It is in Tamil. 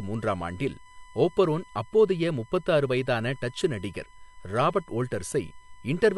மூன்றாம் ஆண்டில், ஓபரோன் அப்போதைய முப்பத்து ஆறு வயதான டச்சு நடிகர் ராபர்ட் வோல்டர்ஸை இன்டர்வெல்